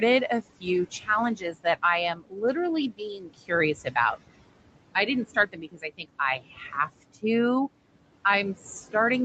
a few challenges that I am literally being curious about. I didn't start them because I think I have to. I'm starting